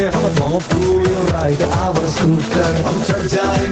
Helemaal voor je rijden, aber scooter, op